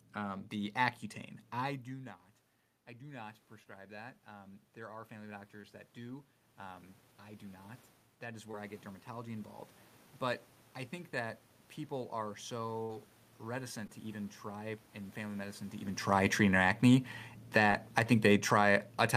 um, the Accutane. I do not I do not prescribe that. Um, there are family doctors that do. Um, I do not. That is where I get dermatology involved. But I think that people are so reticent to even try in family medicine to even try treating acne that I think they try a